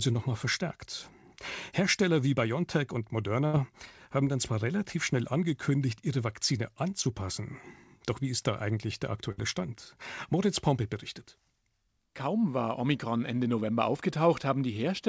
nochmal verstärkt. Hersteller wie BioNTech und Moderna haben dann zwar relativ schnell angekündigt, ihre Vakzine anzupassen. Doch wie ist da eigentlich der aktuelle Stand? Moritz Pompe berichtet. Kaum war Omikron Ende November aufgetaucht, haben die Hersteller